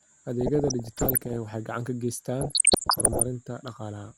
Adeegyada dijitaalka ah waxay gacan ka geystaan ??horumarinta dhaqaalaha.